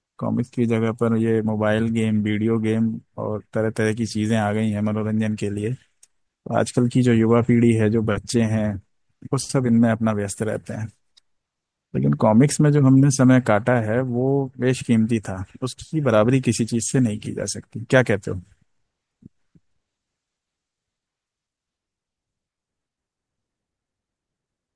comics की जगह पर ये मोबाइल गेम वीडियो गेम और तरह तरह की चीज़ें आ गई हैं मनोरंजन के लिए तो आजकल की जो युवा पीढ़ी है जो बच्चे हैं वो सब इनमें अपना व्यस्त रहते हैं लेकिन कॉमिक्स में जो हमने समय काटा है वो बेशकीमती था उसकी बराबरी किसी चीज से नहीं की जा सकती क्या कहते हो